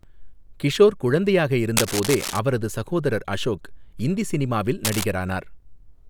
கிஷோர் குழந்தையாக இருந்தபோதே, அவரது சகோதரர் அசோக் இந்தி சினிமாவில் நடிகரானார்.